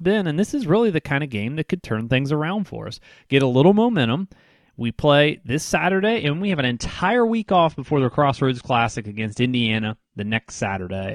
Bend, and this is really the kind of game that could turn things around for us. Get a little momentum. We play this Saturday, and we have an entire week off before the Crossroads Classic against Indiana the next Saturday,